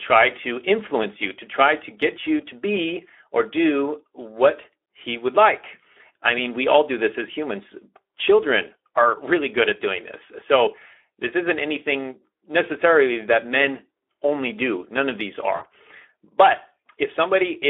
try to influence you, to try to get you to be or do what he would like. I mean, we all do this as humans. Children are really good at doing this. So this isn't anything necessarily that men only do. None of these are. But if somebody